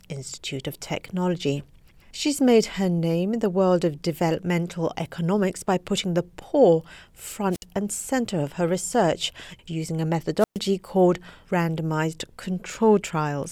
Institute of Technology. She's made her name in the world of developmental economics by putting the poor front and center of her research using a methodology called randomized control trials.